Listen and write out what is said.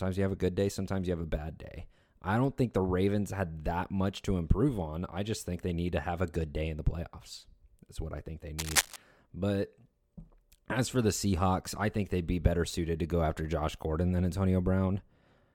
you have a good day. Sometimes you have a bad day. I don't think the Ravens had that much to improve on. I just think they need to have a good day in the playoffs, is what I think they need. But as for the Seahawks, I think they'd be better suited to go after Josh Gordon than Antonio Brown.